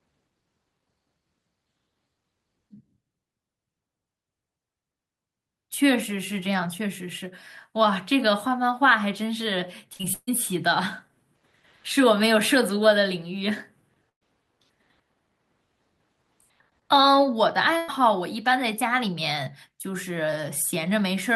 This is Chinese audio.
确实是这样，确实是，哇，这个画漫画还真是挺新奇的，是我没有涉足过的领域。嗯，我的爱好，我一般在家里面就是闲着没事儿